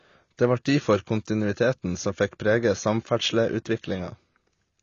Det vart difor kontinuiteten som fekk prege samferdsleutviklinga.